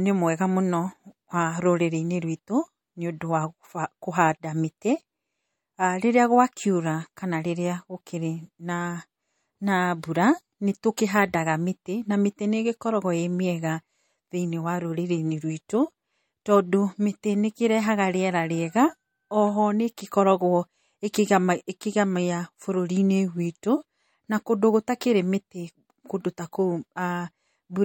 nĩ mwega mũno rũrĩrĩ-inĩ rwitũ, nĩ ũndũ wa kũhanda mĩtĩ, rĩrĩa gwakiura kana rĩrĩa gũkĩrĩ na mbura nĩ tũkĩhandaga mĩtĩ, na mĩtĩ nĩ ĩgĩkoragwo ĩ mĩega thĩiniĩ wa rũrĩrĩ-inĩ rwitũ, tondũ mĩtĩ nĩ ĩkĩrehaga rĩera rĩega, o ho nĩ ĩkĩkoragwo ĩkĩgemia bũrũri witũ, na kũndũ gũtakĩrĩ mĩtĩ, kũndũ ta kũu mbura